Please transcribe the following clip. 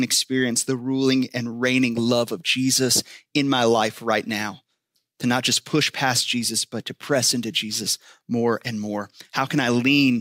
experience the ruling and reigning love of Jesus in my life right now? To not just push past Jesus, but to press into Jesus more and more. How can I lean